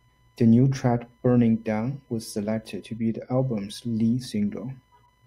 The new track "Burning Down" was selected to be the album's lead single.